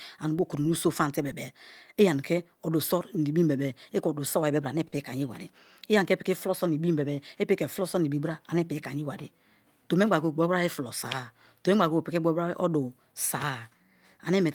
ani bu ke odu so̱ famte bebe-e i̱ ani ke odu sona ibim bebe i ke odu so bari bra ane ipiki ani-yewere, i ani ke piki fulo so na ibim bebe i ke fulo so bari bra ane ipikike aniyewarie, tominegba goye goye gboruba ba fulo so-a, tomimengba goye-goye piki gboruba be odu so-a ane miete